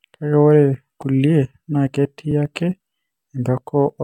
kake ,ore kulie naa ketii ake empeku